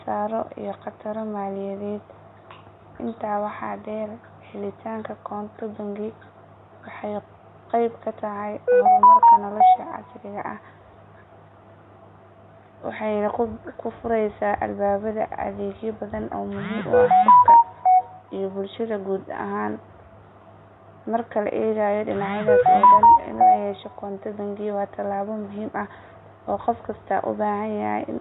khasaaro iyo khataro maaliyadeed. Intaa waxaa dheer, helitaanka koonto bangi waxay qeyb ka tahay horumarka nolosha casriga ah waxayna kuu fureysaa albaabada adeegyo badan oo muhiim u ah qofka iyo bulshada guud ahaan. Marka la eego dhinacyadaas oo dhan, in la yeesho koonto bangi waa talaabo muhiim ah oo qof kasta uu u baahan yahay si